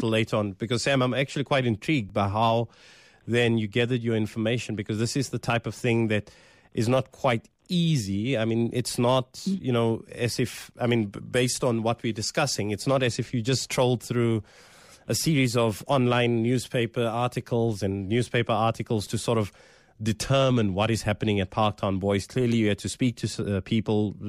mm-hmm. later on because Sam, I'm actually quite intrigued by how then you gathered your information because this is the type of thing that is not quite easy. I mean, it's not mm. you know as if I mean based on what we're discussing, it's not as if you just trolled through a series of online newspaper articles and newspaper articles to sort of determine what is happening at Parktown Boys. Clearly, you had to speak to uh, people,